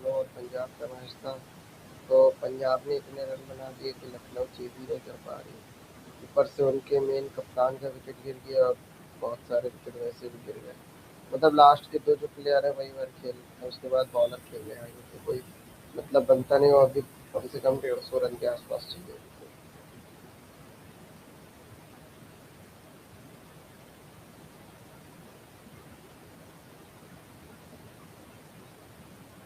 और पंजाब का मैच था तो पंजाब ने इतने रन बना दिए कि लखनऊ चीज ही नहीं कर पा रही ऊपर से उनके मेन कप्तान का विकेट गिर गया और बहुत सारे विकेट वैसे भी गिर गए मतलब लास्ट के दो जो प्लेयर हैं वही बार खेल रहे हैं उसके बाद बॉलर खेलने आएंगे तो कोई मतलब बनता नहीं वो अभी कम से कम डेढ़ सौ रन के आसपास चाहिए अभी तो